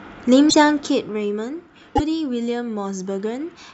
Lim Siang Keat Raymond Rudy William Mosbergen